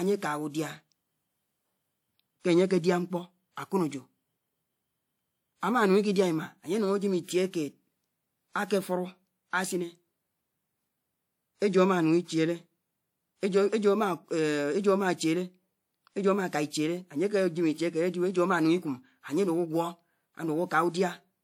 ányè kághá udiá ke ányè ke diá mkpò ákónèjò ámá nún iki diá imaa ányè núñ áyèm itiè kèd ákè furọ ásinè éjò ámá núñ ĩchièlè, éjò, éjò, éjò ámáchiélé, éjò ámá ká ichièlè ányè ke jém itié kéd ádibè, éjò ámánúñ ikúm ányè núk ágwó ánúk áká udiá